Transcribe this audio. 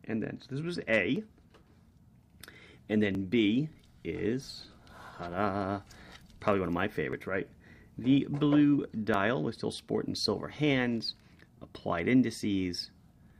And then, so this was A. And then B is, probably one of my favorites, right? The blue dial with still sporting silver hands, applied indices,